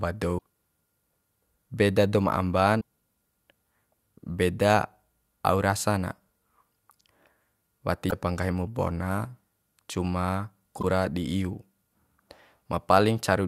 dou beda douma amban beda au rasa na wati pa nggahi mu bona cuma kura di iu ma paling caru